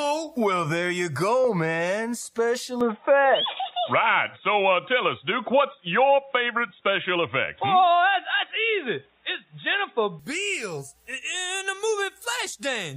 no. Well, there you go, man. Special effects. right. So, uh, tell us, Duke, what's your favorite special effect? Hmm? Oh, that's, that's easy. It's Jennifer Beals in the movie Flashdance.